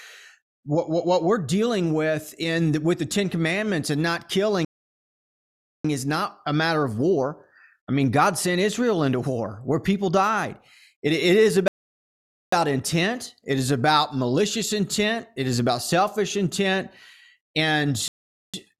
what, what, what we're dealing with in the, with the Ten Commandments and not killing is not a matter of war. I mean, God sent Israel into war where people died. It, it is about intent. It is about malicious intent. It is about selfish intent. And